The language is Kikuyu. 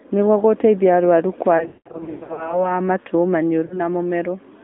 Nĩguo gũteithia arũaru kwagĩria ũgima wao ma matũ, maniũrũ na mũmero